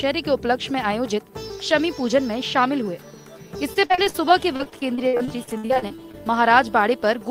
दशहरे के उपलक्ष्य में आयोजित शमी पूजन में शामिल हुए इससे पहले सुबह के वक्त केंद्रीय मंत्री सिंधिया ने महाराज बाड़े पर